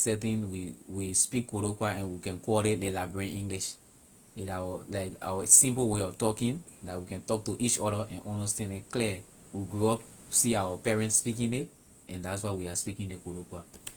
setting we we speak koloqua and we can call it ley liberian english like our simple way of talking la we can talk to each other and understand it clear we grew up we see our parent speaking it and that's why we are speaking ley koloqua.